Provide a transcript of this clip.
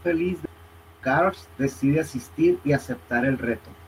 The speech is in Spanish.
feliz Carl decide asistir y aceptar el reto.